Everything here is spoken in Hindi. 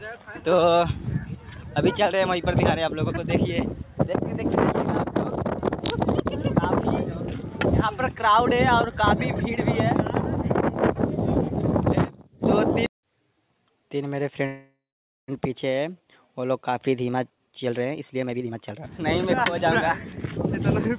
तो अभी चल रहे हैं वहीं पर दिखाने आप लोगों को देखिए देखिए देखिए आप लोग काफ़ी यहाँ पर क्राउड है और काफ़ी भीड़ भी है दो तीन तीन मेरे फ्रेंड पीछे है वो लोग काफ़ी धीमा चल रहे हैं इसलिए मैं भी धीमा चल रहा हूँ नहीं मैं खो जाऊँगा